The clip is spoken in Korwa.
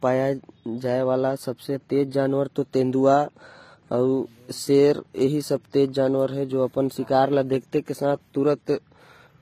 सबसे तेज जानवर तेंदुआ अउ शेर हवे। सबसे